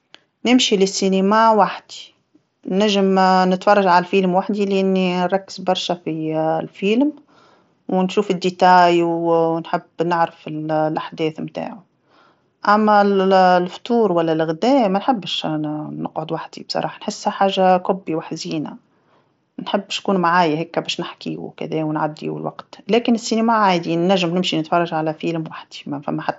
نمشي للسينما وحدي، نجم نتفرج عالفيلم وحدي لأني ن- نركز برشا في الفيلم، ونشوف التفاصيل و- ونحب نعرف ال- الأحداث متاعو، أما ال- الفطور ولا الغدا ما نحبش ن- نقعد وحدي بصراحه، نحسها حاجه كبي وحزينه، نحب شكون معايا هاكا باش نحكي وكذا ونعديو الوقت، لكن السينما عادي نجم نمشي نتفرج على فيلم بوحدي، ما ثما حتى